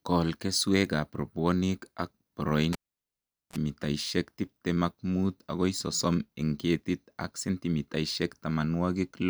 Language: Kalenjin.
Kol keswekab rabwonik ak boroindo sentimitaishek tiptem ak muut agoi sosom eng ketik ak sentimitaishek tamanwokik